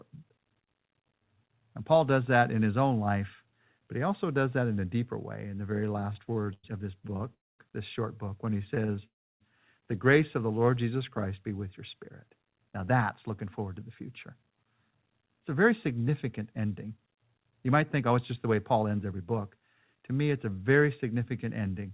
And Paul does that in his own life, but he also does that in a deeper way in the very last words of this book, this short book, when he says, The grace of the Lord Jesus Christ be with your spirit. Now that's looking forward to the future. It's a very significant ending. You might think, oh, it's just the way Paul ends every book. To me, it's a very significant ending